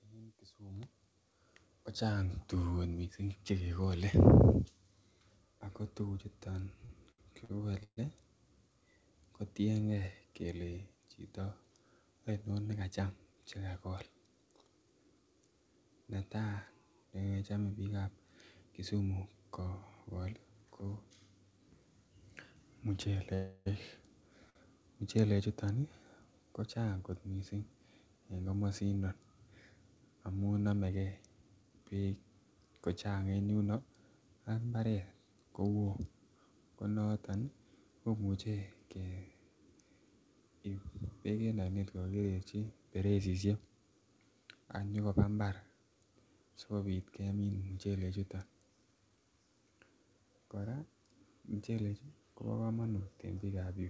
Eng Kisumu ko chang tuguk kot missing chekekole ako tuguk chuton kikole ko tiengee kele chito oinon nekacham chekakol. Netaa nechome biik ab Kisumu kokol ko muchelek, muchelek chuton ih kochang kot missing en komosindon amun nomegee beit ko chang en yuno ak mbaret kowoo ko noton ih komuche keib beek en oinet kokokikererchi beresisiek ak nyokoba mbar sikobit kemin muchelek chuton. Kora muchelek chu kobo komonut eng biik ab